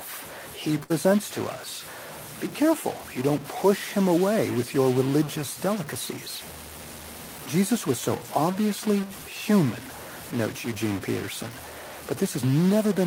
he presents to us. Be careful you don't push him away with your religious delicacies. Jesus was so obviously human, notes Eugene Peterson, but this has never been